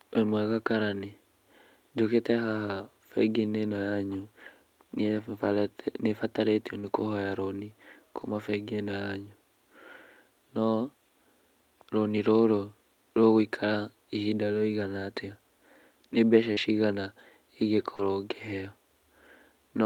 Wĩmwega karani? Njũkĩte haha bengi-inĩ ĩno yanyu, nĩ babarĩ nĩ batarĩtio nĩ kũhoya rũni kuuma bengi ĩno yanyu. No, rũni rũrũ rũgũikara ihinda rĩigana atĩa? Nĩ mbeca cigana ingĩkorwo ngĩheo? No